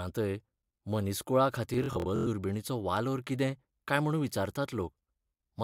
उपरांतय मनीसकूळाखातीर हबल दुर्बिणीचो वालोर कितें काय म्हूण विचारतात लोक.